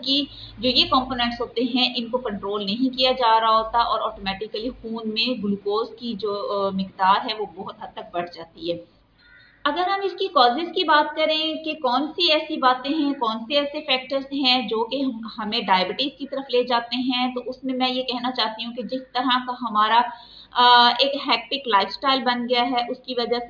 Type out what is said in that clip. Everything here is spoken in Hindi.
की जो ये कंपोनेंट्स होते हैं इनको कंट्रोल नहीं किया जा रहा होता और ऑटोमेटिकली खून में ग्लूकोज की जो मकदार है वो बहुत हद तक बढ़ जाती है अगर हम इसकी कॉजेज़ की बात करें कि कौन सी ऐसी बातें हैं कौन से ऐसे फैक्टर्स हैं जो कि हम हमें डायबिटीज़ की तरफ ले जाते हैं तो उसमें मैं ये कहना चाहती हूँ कि जिस तरह का हमारा एक हैक्टिक लाइफस्टाइल बन गया है उसकी वजह